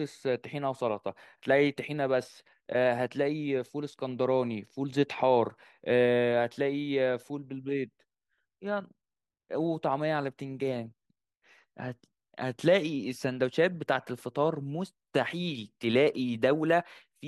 آه، طحينه وسلطه هتلاقي طحينه بس آه، هتلاقي فول اسكندراني فول زيت حار آه، هتلاقي آه، فول بالبيض يعني وطعميه على بتنجان هت... هتلاقي السندوتشات بتاعت الفطار مستحيل تلاقي دولة